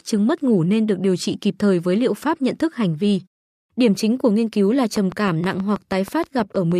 chứng mất ngủ nên được điều trị kịp thời với liệu pháp nhận thức hành vi. Điểm chính của nghiên cứu là trầm cảm nặng hoặc tái phát gặp ở